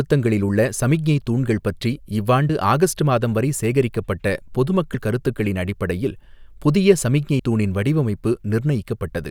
நிறுத்தங்களில் உள்ள சமிக்ஞை தூண்கள் பற்றி இவ்வாண்டு ஆகஸ்ட் மாதம் வரை சேகரிக்கப் பட்ட பொதுமக்கள் கருத்துகளின் அடிப்படையில் புதிய சமிக்ஞை தூணின் வடிவமைப்பு நிர்ணயிக்கப்பட்டது.